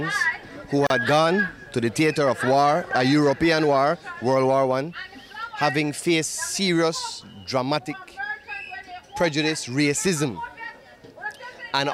who had gone to the theater of war, a European war, World War I, having faced serious, dramatic prejudice, racism, and